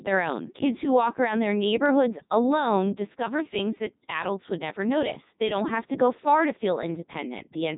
their own. Kids who walk around their neighborhoods alone discover things that adults would never notice. They don't have to go far to feel independent. The end